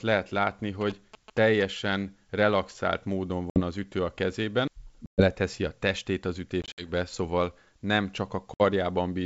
lehet látni, hogy teljesen relaxált módon van az ütő a kezében, beleteszi a testét az ütésekbe, szóval nem csak a karjában